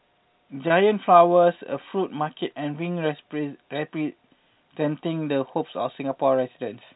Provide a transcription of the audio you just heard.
giant flowers a fruit market and rings representing the hopes of Singapore residents